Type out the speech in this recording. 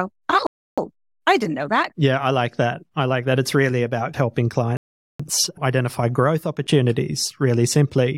go, oh, I didn't know that. Yeah, I like that. I like that. It's really about helping clients identify growth opportunities, really simply